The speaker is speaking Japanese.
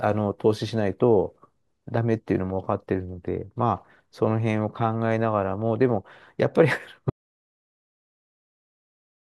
あの、投資しないとダメっていうのもわかってるので、まあ、その辺を考えながらも、でも、やっぱり